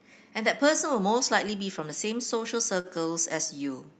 and that person will most likely be from the same social circles as you